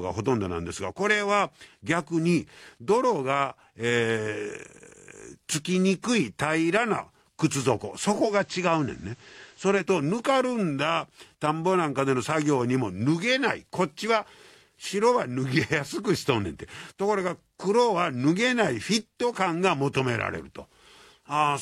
がほとんどなんですがこれは逆に泥が、えー、つきにくい平らな靴底そこが違うねんねそれとぬかるんだ田んぼなんかでの作業にも脱げないこっちは白は脱げやすくしとんねんてところが黒は脱げないフィット感が求められると。ああ